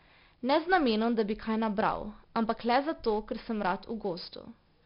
Ne z namenom, da bi kaj nabral, ampak le zato, ker sem rad v gozdu.